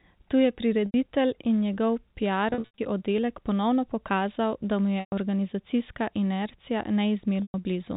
Tu je prireditelj in njegov piarovski oddelek ponovno pokazal, da mu je organizacijska inercija neizmerno blizu.